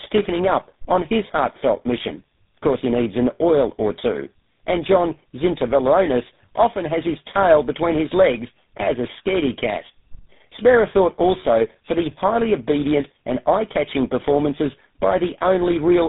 stiffening up on his heartfelt mission. Of course, he needs an oil or two. And John Xintavelonis often has his tail between his legs as a scaredy cat. Spare a thought also for the highly obedient and eye catching performances by the only real